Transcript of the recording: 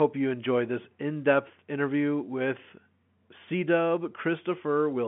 hope you enjoy this in depth interview with C Dub Christopher